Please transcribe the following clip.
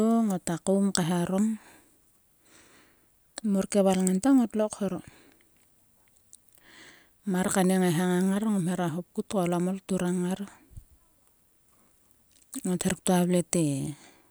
tongota koum kaeharom. Mor ke valngan ta ngotlo khor. Mar keni ngaiha ngang ngar ngom hera hop kut koul kam ol turang ngar. Ngot her ktua vle te.